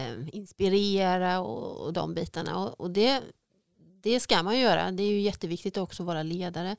eh, inspirera och, och, de bitarna. Och, och, det, det ska man göra, det är ju jätteviktigt också att vara ledare.